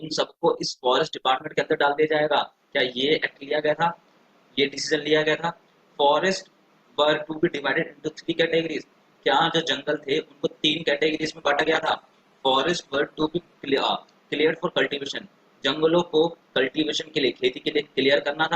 उन सबको इस फॉरेस्ट डिपार्टमेंट के अंदर डाल दिया जाएगा क्या ये एक्ट लिया गया था ये डिसीजन लिया गया था forest were to be divided into three categories क्या जो जंगल थे उनको तीन कैटेगरीज में बांटा गया था forest were to be clear for cultivation जंगलों को कल्टीवेशन के लिए खेती के लिए क्लियर करना